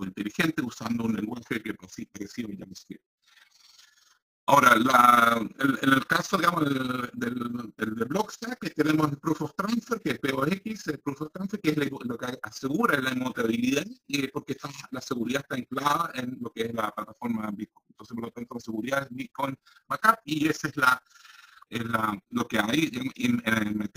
inteligentes usando un lenguaje que ya Ahora, en el caso, digamos, del, de Blockstack, tenemos el Proof of Transfer, que es POX, el Proof of Transfer, que es lo que asegura la inmutabilidad, porque está, la seguridad está anclada en lo que es la plataforma Bitcoin. Entonces, por lo tanto, la seguridad es Bitcoin Backup y esa es la, lo que hay eh, metido,